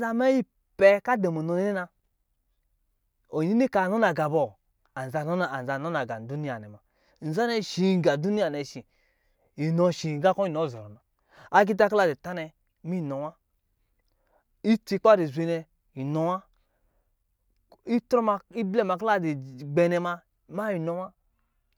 nkaazamiyi inpɛ ka dumu nɔ nɛna wɔ ninika ani naga bɔ anza ninaga nduniya wanɛ ma nzanɛ ndu nuya wanɛnɛ shi inɔ shi aqakɔ inɔ zɔrɔ na agita kɔ la dita nɛ mia inɔ wa itsl kɔ ba du zwe nɛ inɔ wa itoɔ ma iblɛ kɔ la dugbɛ ns ma inɔ wa